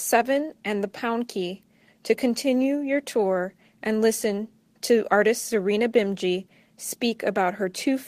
7 and the pound key to continue your tour and listen to artist Zarina Bhimji speak about her two